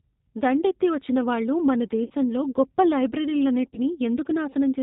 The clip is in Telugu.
దండెత్తి వచ్చిన వాళ్ళు మన దేశంలో గొప్ప లైబ్రరీలన్నిటినీ ఎందుకు నాశనం